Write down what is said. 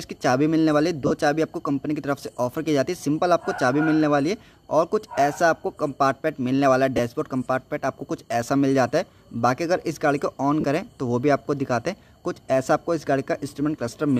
इसकी चाबी मिलने वाली है दो चाबी आपको कंपनी की तरफ से ऑफर की जाती है सिंपल आपको चाबी मिलने वाली है और कुछ ऐसा आपको कंपार्टमेंट मिलने वाला है डैशबोर्ड कंपार्टमेंट आपको कुछ ऐसा मिल जाता है बाकी अगर इस गाड़ी को ऑन करें तो वो भी आपको दिखाते हैं कुछ ऐसा आपको इस गाड़ी का इंस्ट्रूमेंट क्लस्टर